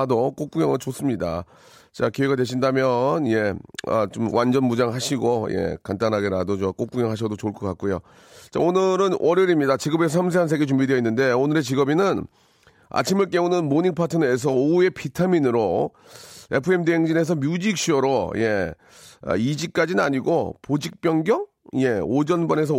봐도 꽃구경은 좋습니다. 자 기회가 되신다면 예아좀 완전 무장하시고 예 간단하게라도 저 꽃구경 하셔도 좋을 것 같고요. 자 오늘은 월요일입니다. 직업의 섬세한 세계 준비되어 있는데 오늘의 직업인은 아침을 깨우는 모닝 파트너에서 오후에 비타민으로 FM 대행진에서 뮤직쇼로 예 아, 이직까지는 아니고 보직 변경 예, 오전반에서오5번로